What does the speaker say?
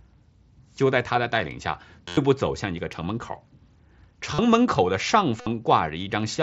就在他的带领下，队伍走向一个城门口。城门口的上方挂着一张像，